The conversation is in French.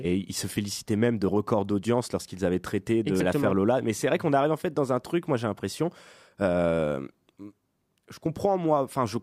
Et ils se félicitaient même de records d'audience lorsqu'ils avaient traité de l'affaire Lola. Mais c'est vrai qu'on arrive en fait dans un truc, moi j'ai l'impression je comprends moi, enfin je